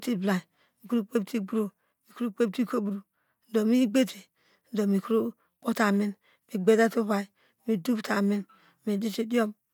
kpete igbro, iirobro